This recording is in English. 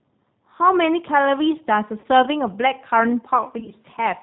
how many calories does a serving of Blackcurrant Pork Ribs have